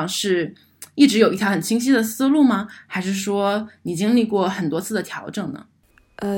是一直有一条很清晰的思路吗？还是说你经历过很多次的调整呢？呃，